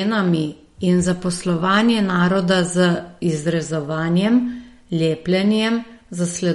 cenami in zaposlovanje naroda z izrezovanjem, lepljenjem,